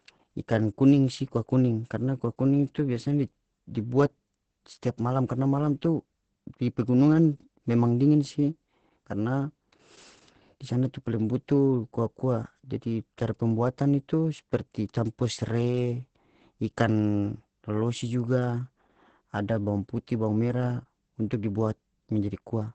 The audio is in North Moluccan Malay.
ikan kuning si kua kuning karna kua kuning tu biasanya di di buat setiap karna malam tu pi pegunungan memang dingin si karna di sana tu paling butu kua-kua jadi cara pembuatan itu seperti campur sere ikan lolosi juga ada bawang puti bawang mera untuk dibuat menjadi kua.